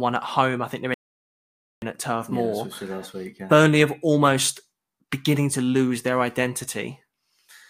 one at home. I think they're at Turf Moor. Yeah, last week, yeah. Burnley have almost beginning to lose their identity.